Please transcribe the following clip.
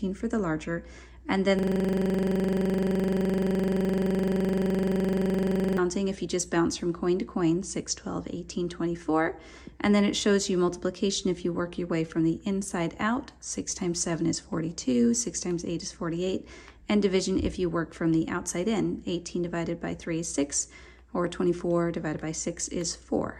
for the larger. And then counting if you just bounce from coin to coin, 6, 12, 18, 24. And then it shows you multiplication if you work your way from the inside out. 6 times 7 is 42, 6 times 8 is 48. And division if you work from the outside in. 18 divided by 3 is 6, or 24 divided by 6 is 4.